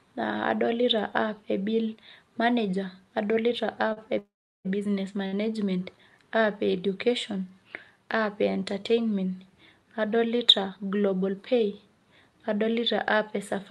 naa adolita app e bill manager adolita app e business manager, app education, app entertainment adolita global pay adolita app e